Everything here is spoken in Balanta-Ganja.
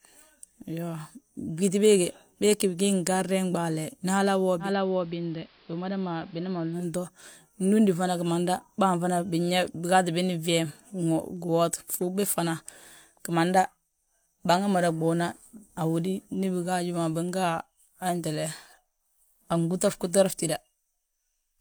Iyoo, gíŧi bége, bégí bigii gingarden ɓaale, ndi hala awooyi binte biman luw, hanan to. Níndi fana gimanda, bàa ma fana binyaa bigaata bin fyeem, gwoot. Gŧuub bég fana gimanda, bange mada ɓuwna a hódi ndi bigaaji ma binga a hentele, a fgútar gútar ftída.